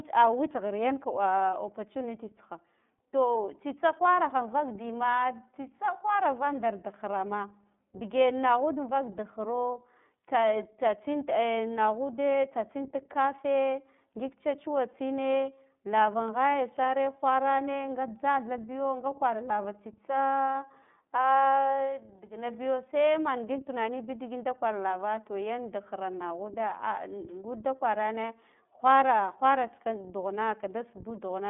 ah watgghir yank ahh opporutnity tsiha to tsitsa gohara ha an vakdima tsitsa whara vandar dik ghirama ndige naghud vak dik ghiro tsatsin ehh naghude tsatsin tikka afe ngig tsetsuwa tsine lava an ghagare wharane nga jhathabiyo nga kwar lava tsitsitsa ahh ndignabiy saimangin tunani bidiggin da kwar lava to yan dik ghira naghuda ann ngunda kwarane whara whara tsitsa dughun a kida shu dughuna